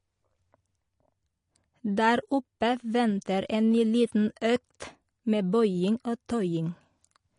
Der oppe venter en ny liten økt med bøying og tøying.